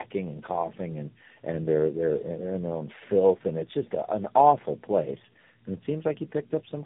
and coughing and and they're they're they're in their own filth and it's just a, an awful place and it seems like he picked up some